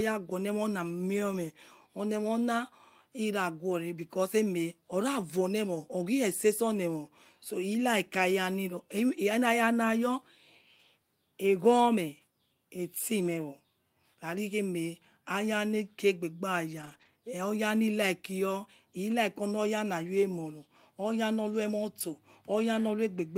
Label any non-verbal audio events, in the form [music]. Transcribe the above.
ghue ene na mie me orne mona iraghuere khaci eme ora vuo olemo ooghine itse itse olemon. So ilikaya lkha [hesitation] aya lina yo aighomie ai itse me wo khaci eme aiya lekici aigbe ba aya oya likie yo ilike oloya la vo emoru oya lorumo, so oyo leai aigbe